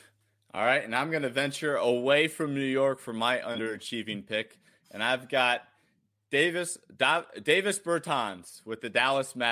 All right. And I'm going to venture away from New York for my underachieving pick. And I've got Davis da- Davis Bertans with the Dallas